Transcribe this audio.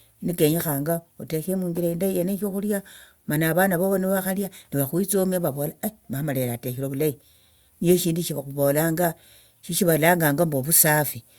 likenykhanga oteshe munjira indayi yene shokhulia mana avana vovo nivakhalia nivakhwitsomia vavola ai mama lero ateshere ovulayi nisho eshindu shava khuvolanga shivalanganga mbu ovusafi